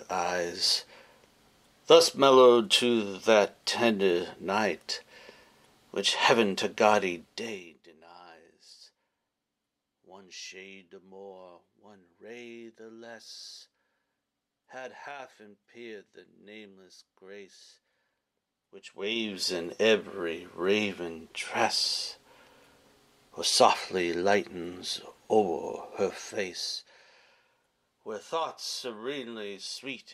eyes. Thus mellowed to that tender night which heaven to gaudy day denies. One shade the more, one ray the less had half impaired the nameless grace which waves in every raven tress, or softly lightens o'er her face, where thoughts serenely sweet